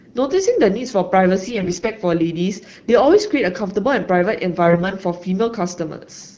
noticing the needs for privacy and respect for ladies they always create a comfortable and private environment for female customers